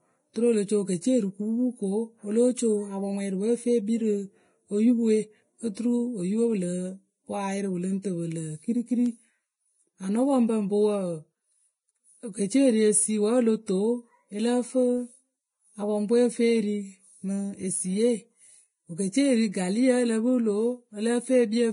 oturu o lo co wǝ ke ce wǝ ri kǝpupukǝ o, o lóo co apɔŋwɛɛrɩpǝwe ǝ fǝ e kpii rǝ oyupǝwe oturu oyupǝwe pǝ lo poŋ ayɩrɩ pǝ lǝŋ tɨ pǝ lǝ kirikiri. Anɔpɔŋpǝ ŋpɨ wǝǝ, wǝ ke ce wǝ ri esi wǝ́ o lo toŋ o, ǝ lǝ́ǝ fǝ apɔŋpǝqwe ǝ fǝ e ri mɨ esi ye. Wǝ ke ce wǝ ri gaali wǝ́ ǝ lǝ pɨɨlɨ o, ǝ lǝ́ǝ fǝ e kpii ǝ